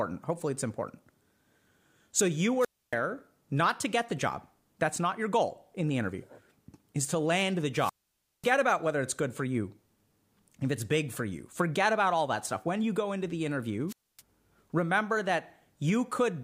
important. Hopefully, it's important. So you were there not to get the job. That's not your goal in the interview, is to land the about whether it's good for you, if it's big for you. Forget about all that stuff. When you go into the interview, remember that you could